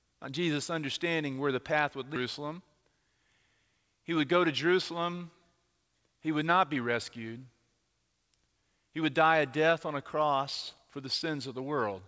on Jesus understanding where the path would Jerusalem. He would go to Jerusalem, he would not be rescued, he would die a death on a cross for the sins of the world.